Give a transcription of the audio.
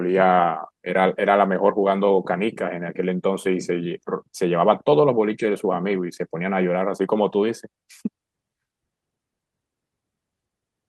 solía, era, era la mejor jugando canicas en aquel entonces y se, lle- se llevaba todos los boliches de sus amigos y se ponían a llorar, así como tú dices.